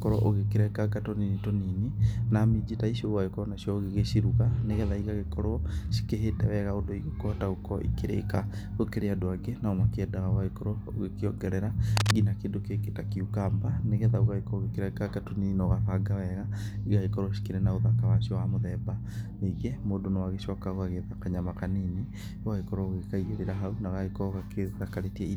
ũgĩkĩrenganga tũnini tũnini na minji ta icio ũgagĩkorwo nacĩo ũgĩgĩcĩrũga nĩgetha ĩgagĩkorwo cĩkĩhiĩte wega ũndũ ĩgũkĩhota gũkorwo ĩkĩrĩka, gũkĩrĩ andũ angĩ nao makĩendaga ũgagĩkorwo ũkĩongerera ngĩna kĩndũ kĩngĩ ta cucumber nĩgetha ũgagĩkorwo ũkirenganga tũnini na ũgabanga wega ĩgagĩkorwo cĩkĩri na ũthaka wacĩo wa mũthemba, nĩngĩ mũndũ no agĩcokaga ũgagĩetha kanyama ũgagĩkorwo ũgĩkaĩgĩrĩra haũ na gagagĩkorwo gagĩthakarĩtie